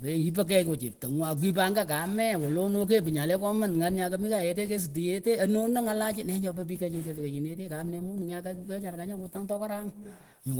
chipahyeh yipakyeh ngoh cheptangwah kwipangah kahmeh wolono kepuh nyaleh komat nyah kemih kayeteh kasituh yeteh anah anah ngala chi nechopah pikahcheteh pah kanyineteh kamnee moningheh akyeh wechara kany kutang toh karam mih